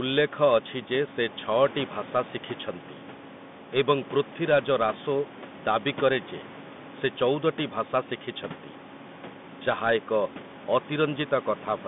ଉଲ୍ଲେଖ ଅଛି ଯେ ସେ ଛଅଟି ଭାଷା ଶିଖିଛନ୍ତି ଏବଂ 'ପୃଥ୍ୱୀରାଜ ରାସୋ' ଦାବି କରେ ଯେ ସେ ଚଉଦଟି ଭାଷା ଶିଖିଛନ୍ତି, ଯାହା ଏକ ଅତିରଞ୍ଜିତ କଥା